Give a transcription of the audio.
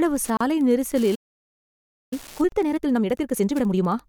இவ்வளவு சாலை நெரிசலில் குறித்த நேரத்தில் நம் இடத்திற்கு சென்று விட முடியுமா